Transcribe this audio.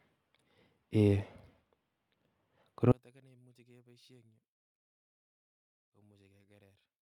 Ei, korot age neimuche keboishien en yu, koimuche kekerer,